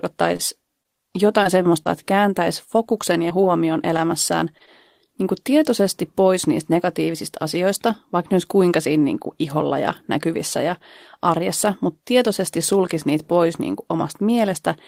tarkoittaisi jotain semmoista, että kääntäisi fokuksen ja huomion elämässään niin kuin tietoisesti pois niistä negatiivisista asioista, vaikka ne olisi kuinka siinä niin kuin iholla ja näkyvissä ja arjessa, mutta tietoisesti sulkisi niitä pois niin kuin omasta mielestä